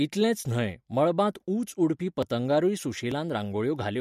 इतलेंच न्हय, मळबांत ऊंच उडपी पतंगांरूय सुशीलान रांगोळ्यो घाल्यो.